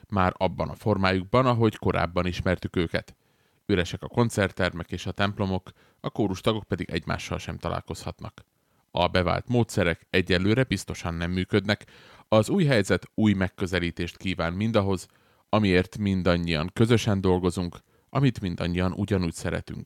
már abban a formájukban, ahogy korábban ismertük őket. Üresek a koncerttermek és a templomok, a kórustagok pedig egymással sem találkozhatnak. A bevált módszerek egyelőre biztosan nem működnek, az új helyzet új megközelítést kíván mindahhoz, amiért mindannyian közösen dolgozunk, amit mindannyian ugyanúgy szeretünk.